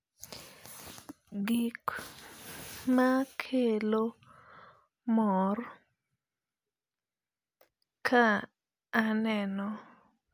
Gik makelo mor ka aneno